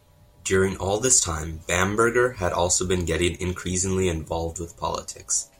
During all this time, Bamberger had also been getting increasingly involved with politics.